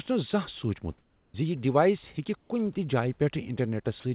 نہٕ زانٛہہ سوچمت ز یہ ڈیوائس ہیٚکہ کنہ تہ جایہ پیٹھٕ انٹرنیٹس سۭتۍ